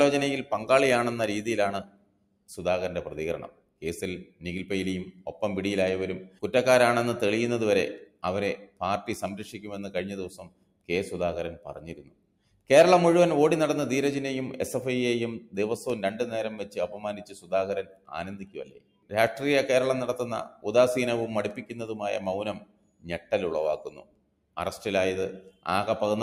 ഗൂഢാലോചനയിൽ പങ്കാളിയാണെന്ന രീതിയിലാണ് സുധാകരൻ്റെ പ്രതികരണം കേസിൽ നിഖിൽ പെയ്ലിയും ഒപ്പം പിടിയിലായവരും കുറ്റക്കാരാണെന്ന് തെളിയുന്നതുവരെ അവരെ പാർട്ടി സംരക്ഷിക്കുമെന്ന് കഴിഞ്ഞ ദിവസം കെ സുധാകരൻ പറഞ്ഞിരുന്നു കേരളം മുഴുവൻ ഓടി നടന്ന ധീരജിനെയും എസ് എഫ് ഐയെയും ദിവസവും രണ്ടു നേരം വെച്ച് അപമാനിച്ച് സുധാകരൻ ആനന്ദിക്കുമല്ലേ രാഷ്ട്രീയ കേരളം നടത്തുന്ന ഉദാസീനവും മടുപ്പിക്കുന്നതുമായ മൗനം ഞെട്ടലുളവാക്കുന്നു അറസ്റ്റിലായത് ആകെ പതിനാല്